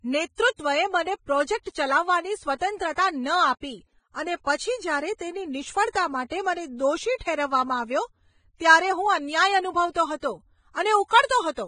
નેતૃત્વએ મને પ્રોજેક્ટ ચલાવવાની સ્વતંત્રતા ન આપી અને પછી જ્યારે તેની નિષ્ફળતા માટે મને દોષી ઠેરવવામાં આવ્યો, ત્યારે હું અન્યાય અનુભવતો હતો અને ઉકળતો હતો.